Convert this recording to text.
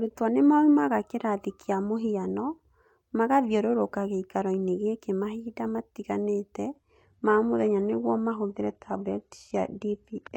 Arutwo nĩ moimaga kĩrathi kĩa mũhiano magathiũrũrũka gĩikaro-inĩ gĩkĩ mahinda matiganĩte ma mũthenya nĩguo mahũthĩre tablet cia DPL.